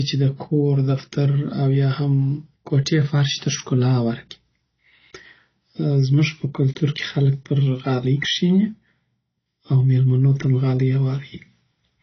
چی د کور، دفتر او یاهم کوټی فرش ته ښکلا ورکړي. زموږ په کلتور کی خلک پرغالی کښېني او میلمنو ته هم غالی هواره یی